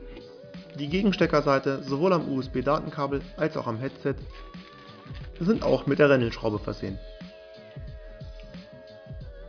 Die Gegensteckerseite sowohl am USB-Datenkabel als auch am Headset sind auch mit der Rennelschraube versehen.